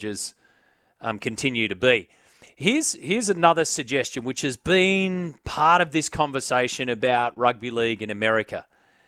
coverages um, continue to be. Here's here's another suggestion, which has been part of this conversation about rugby league in America.